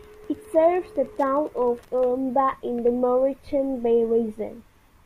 It serves the town of Elimbah in the Moreton Bay Region.